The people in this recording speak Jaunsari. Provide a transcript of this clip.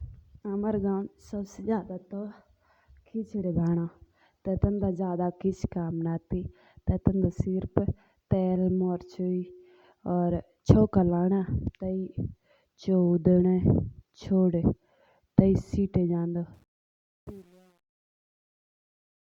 हमारे गावंड सबसे जादा तो खिचड़ी भानो। तेन्दो जादा किच कम ना आती तेन्दो सिर्फ तेल मार्ची या चोंका लाना या चाउ डेने छोड़ी।